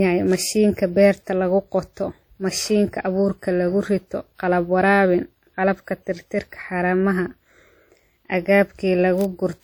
yahay mashiinka beerta lagu qorto mashiinka abuurka lagu rito qalab waraabe calab ka tirtirka xaramaha agaabkii lagu gurto